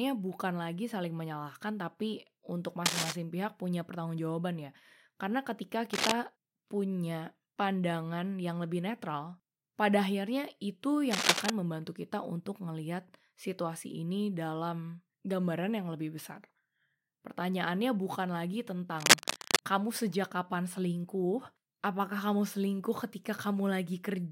bukan lagi saling menyalahkan tapi untuk masing-masing pihak punya pertanggungjawaban ya karena ketika kita punya pandangan yang lebih netral pada akhirnya itu yang akan membantu kita untuk melihat situasi ini dalam gambaran yang lebih besar. Pertanyaannya bukan lagi tentang kamu sejak kapan selingkuh, apakah kamu selingkuh ketika kamu lagi kerja